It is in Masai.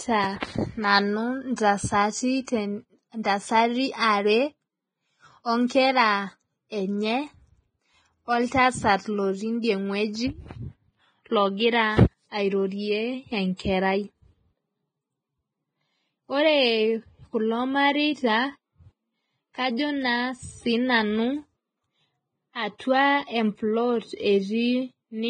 nanu ntasati are, inkera enye, oltasat lotii ideie wueji, ogira airorie, enkerai. ore kulo mareita. kajo naa sii nanu atua e plot etii